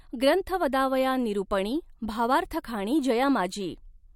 ग्रंथ वदावया निरुपणी भावार्थखाणी जयामाजी।